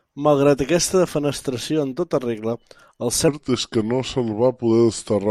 Malgrat aquesta defenestració en tota regla, el cert és que no se'l va poder desterrar